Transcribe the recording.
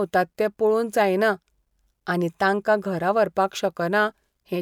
भोंवतात तें पळोवंक जायना, आनी तांकां घरा व्हरपाक शकना हें